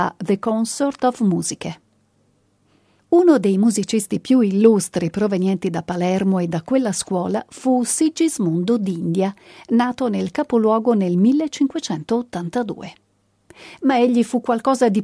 The Consort of Musiche. Uno dei musicisti più illustri provenienti da Palermo e da quella scuola fu Sigismondo d'India, nato nel capoluogo nel 1582. Ma egli fu qualcosa di